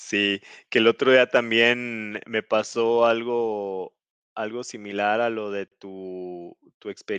Sí, que el otro día también me pasó algo algo similar a lo de tu tu